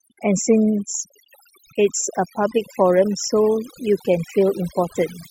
and since it's a public forum so you can feel important